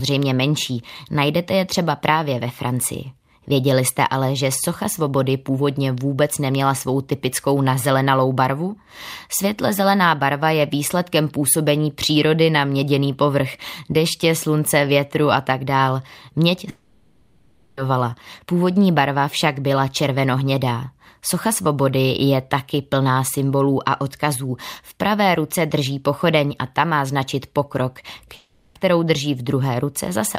samozřejmě menší, najdete je třeba právě ve Francii. Věděli jste ale, že socha svobody původně vůbec neměla svou typickou nazelenalou barvu? Světle zelená barva je výsledkem působení přírody na měděný povrch, deště, slunce, větru a tak dál. Měď zoxidovala. Původní barva však byla červenohnědá. Socha svobody je taky plná symbolů a odkazů. V pravé ruce drží pochodeň a ta má značit pokrok. kterou drží v druhé ruce, zase